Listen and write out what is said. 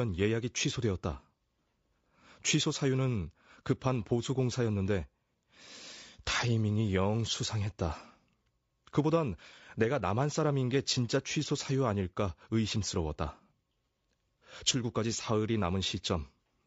예약이 취소되었다. 취소 사유는 급한 보수공사였는데 타이밍이 영 수상했다. 그보단 내가 남한 사람인 게 진짜 취소 사유 아닐까 의심스러웠다. 출국까지 사흘이 남은 시점.